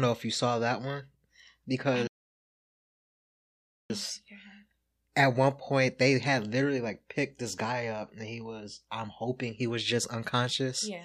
know if you saw that one because at one point they had literally like picked this guy up and he was I'm hoping he was just unconscious. Yeah.